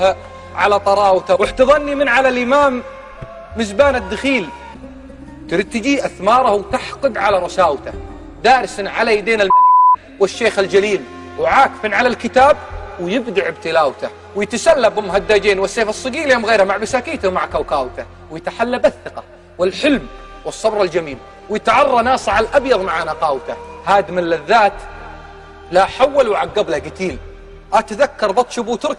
على طراوته واحتضني من على الامام مزبان الدخيل تريد تجي اثماره وتحقد على رساوته دارس على يدين والشيخ الجليل وعاكف على الكتاب ويبدع بتلاوته ويتسلى بمهدجين والسيف الصقيل يوم غيره مع بساكيته ومع كوكاوته ويتحلى بالثقة والحلم والصبر الجميل ويتعرى ناصع الأبيض مع نقاوته هاد من لذات لا حول وعقب له قتيل أتذكر بطش أبو تركي